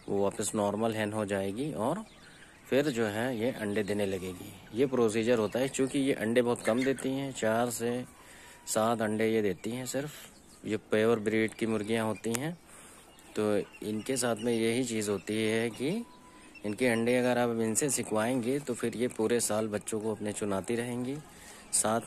वो वापस नॉर्मल हैन हो जाएगी और फिर जो है ये अंडे देने लगेगी ये प्रोसीजर होता है क्योंकि ये अंडे बहुत कम देती हैं चार से सात अंडे ये देती हैं सिर्फ ये प्योर ब्रीड की मुर्गियाँ होती हैं तो इनके साथ में यही चीज़ होती है कि इनके अंडे अगर आप इनसे सिखवाएंगे तो फिर ये पूरे साल बच्चों को अपने चुनाती रहेंगी साथ